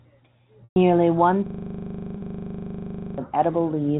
Nearly one with edible leaves